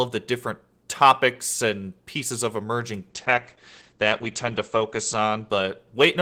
of the different topics and pieces of emerging tech that we tend to focus on, but wait